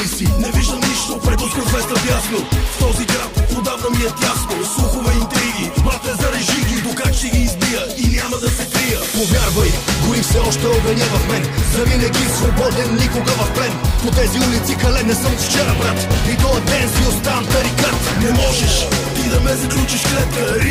си Не виждам нищо, препускам феста бясно В този град отдавна ми е тясно Слухове интриги, мате зарежи ги Докак ще ги избия и няма да се крия Повярвай, гори все още огъня в мен Завинаги свободен, никога в плен По тези улици кален не съм вчера брат И до ден си оставам тарикат Не можеш не заключиш клетка